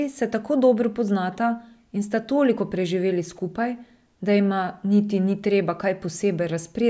se tako dobro poznata in sta toliko preživeli skupaj, da jima niti ni treba kaj posebej razpredati